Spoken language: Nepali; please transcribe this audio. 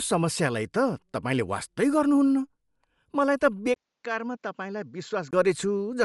समस्यालाई त तपाईँले वास्तै गर्नुहुन्न। मलाई त बेकारमा तपाईँलाई विश्वास गरेछु